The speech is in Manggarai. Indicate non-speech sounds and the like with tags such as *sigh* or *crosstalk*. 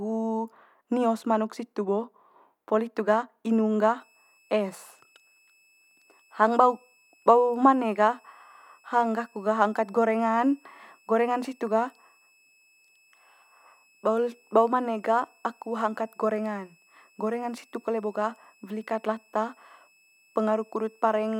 agu nio's manuk situ bo, poli hitu gah inung gah es. Hang bao- bao mane gah, hang gaku gah hang kat gorengan, gorengan situ gah *unintelligible* bao mane ga aku hang kat gorengan. Gorengan situ kole bo ga weli kat lata pengaru kudut pareng